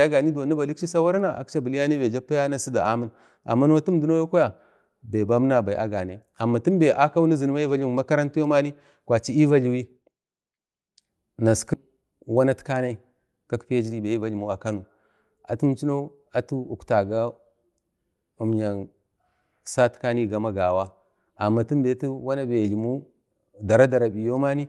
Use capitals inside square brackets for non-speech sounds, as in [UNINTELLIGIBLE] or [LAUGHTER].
ganai ni baleski sawara na akchi abilayane bai jappa yaye nasidu amin amma notu əmdino kwaya bai bam nabai aganai amma tinabai akau ni zunuma ni va jlimik amaranta yau mani kwachi ni va jliwi naski wanat kanai kaka [UNINTELLIGIBLE] bai ni va jlimu a Kano atimchinau gama uktaga satkanai gama gawa amma tinda atu ya jlimi dara-dara yo mani